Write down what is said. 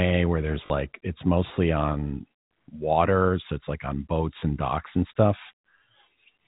way where there's like it's mostly on water so it's like on boats and docks and stuff